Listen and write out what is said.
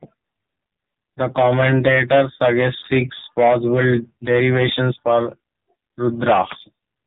The commentator suggests six possible derivations for "rudra".